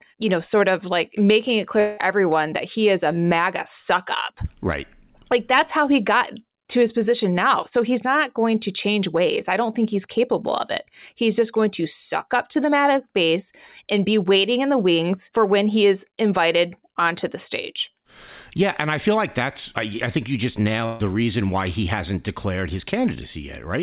you know, sort of like making it clear everyone that he is a MAGA suck up. Right. Like that's how he got to his position now. So he's not going to change ways. I don't think he's capable of it. He's just going to suck up to the MAGA base and be waiting in the wings for when he is invited onto the stage. Yeah, and I feel like that's, I, I, think you just nailed the reason why he hasn't declared his candidacy yet, right?